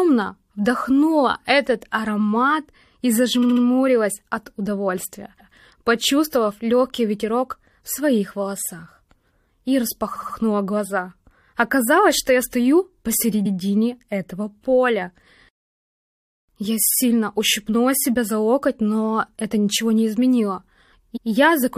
шумно вдохнула этот аромат и зажмурилась от удовольствия, почувствовав легкий ветерок в своих волосах. И распахнула глаза – Оказалось, что я стою посередине этого поля. Я сильно ущипнула себя за локоть, но это ничего не изменило. Я